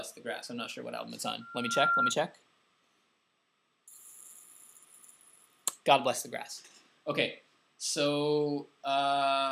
the Grass. I'm not sure what album it's on. Let me check. Let me check. God Bless the Grass. Okay, so uh,